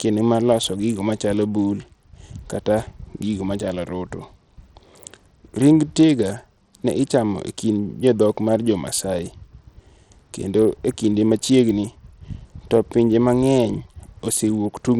kendo mar loso gigo machalo bul kata gigo machalo orutu. Ring' tiga ne ichamo e kind jo thok mar jomasai kendo e kinde machiegni, to pinje mange'ny osewuok tung'